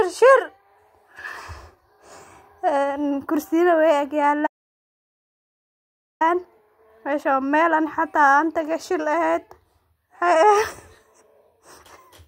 shiir ee kursiyana wey agyelaan meshana waa meel adigana aan tagay shiir bey ehed